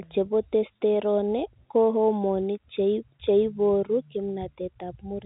chebo Testosterone ko Homonik cheiboru kimnatetab